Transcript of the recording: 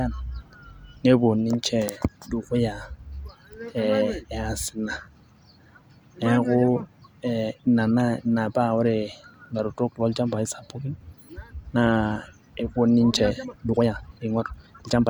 nepuo ninche dukuya ee esa ina. neeku ina paa ore ilarutok loolchampai spukin naa kepuo ninche dukuya ing'or ilchampai